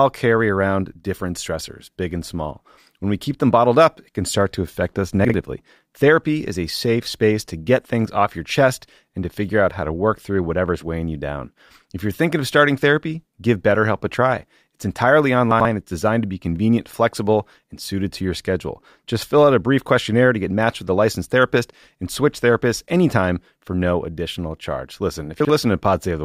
carry around different stressors, big and small. When we keep them bottled up, it can start to affect us negatively. Therapy is a safe space to get things off your chest and to figure out how to work through whatever's weighing you down. If you're thinking of starting therapy, give BetterHelp a try. It's entirely online. It's designed to be convenient, flexible, and suited to your schedule. Just fill out a brief questionnaire to get matched with a licensed therapist and switch therapists anytime for no additional charge. Listen, if you're listening to Pod Save the